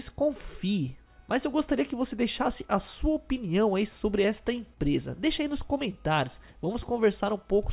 desconfie. Mas eu gostaria que você deixasse a sua opinião aí sobre esta empresa. Deixa aí nos comentários, vamos conversar um pouco